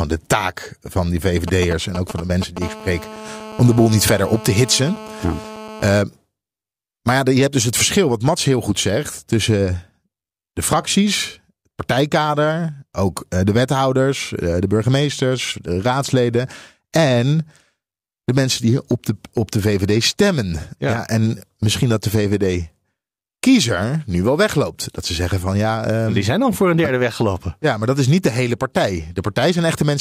gewoon de taak van die VVD'ers en ook van de mensen die ik spreek. om de boel niet verder op te hitsen. Ja. Eh, maar ja, je hebt dus het verschil, wat Mats heel goed zegt. tussen de fracties, het partijkader. ook eh, de wethouders, eh, de burgemeesters, de raadsleden. en de mensen die op de, op de VVD stemmen. ja. en misschien dat de VVD kiezer nu wel wegloopt. Dat ze zeggen van ja. Ehm, die zijn dan voor een derde weggelopen. Ja, maar dat is niet de hele partij. De partij zijn echte mensen